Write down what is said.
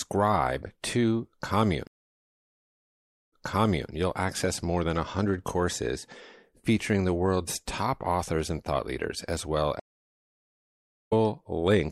subscribe to Commune. You'll access more than 100 courses featuring the world's top authors and thought leaders, as well full length